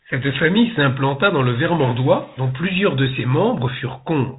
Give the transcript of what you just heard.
Cette famille s'implanta dans le Vermandois dont plusieurs de ses membres furent comtes.